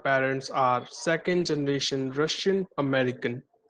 parents are second-generation Russian American.